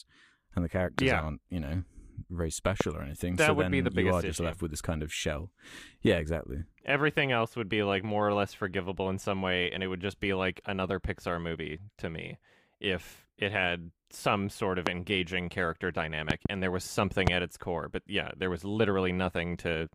and the characters yeah. aren't, you know, very special or anything. That so would be the biggest. You are just issue. left with this kind of shell. Yeah, exactly. Everything else would be like more or less forgivable in some way, and it would just be like another Pixar movie to me if it had some sort of engaging character dynamic and there was something at its core. But yeah, there was literally nothing to